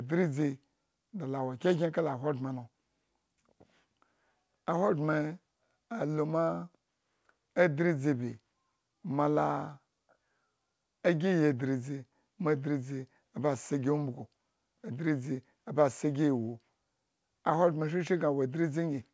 adridzi da la kyenkyen la ahogbren, ahogbren alu mea adridzi bi mala agi yi adridzi ma adridziba se gi umbugu adridzi ba se gi ewu ahogbren shrishri bma awo adridzi ngi